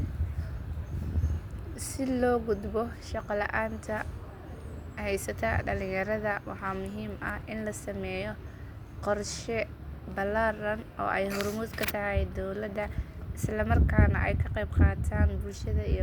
Si loo gudbo shaqo la’aanta haysata dhalinyarada waxaa muhiim ah in la sameeyo qorshe ballaaran oo ay hormuud ka tahay dawladda isla markaana ay ka qeyb qaataan bulshada iyo